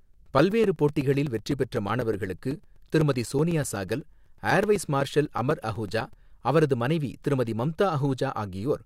பல்வேறு போட்டிகளில் வெற்றி பெற்ற மாணவர்களுக்கு திருமதி சோனியா சாகல், ஏர்வைஸ் மார்ஷல் அமர் அஹூஜா, அவரது மனைவி திருமதி மம்தா அஹூஜா ஆகியோர்